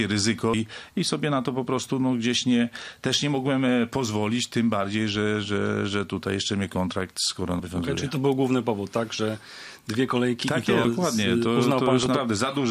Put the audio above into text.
ryzyko i, i sobie na to po prostu no, gdzieś nie, też nie mogłem e, pozwolić, tym bardziej, że, że, że tutaj jeszcze mnie kontrakt z koroną obowiązuje. Okay, czyli to był główny powód, tak, że dwie kolejki tak i dokładnie. To, to naprawdę za duże,